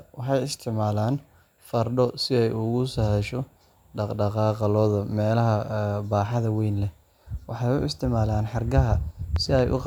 Waxay isticmaalaan fardo si ay ugu sahasho dhaq-dhaqaaqa lo’da meelaha baaxadda weyn leh. Waxay u isticmaalaan xargaha si ay u